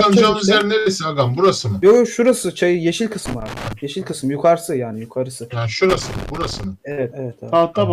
yapacağımız yer neresi agam? Burası mı? Yok şurası çay şey, yeşil kısım abi. Ha. Yeşil kısım yukarısı yani yukarısı. Yani şurası mı? Burası mı? Evet evet abi. Tahta tamam.